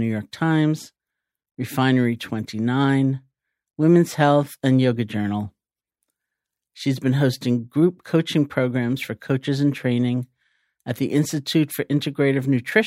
New York Times, Refinery 29, Women's Health, and Yoga Journal. She's been hosting group coaching programs for coaches and training at the Institute for Integrative Nutrition